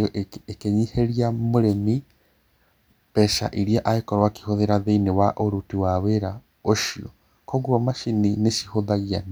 cĩ nyihiria mũrĩmi , mbeca iria angĩkorwo akĩhũthĩra thĩi-inĩ wa ũrũti wa wĩra ũcio. Kũguo macini nĩ cihũthagia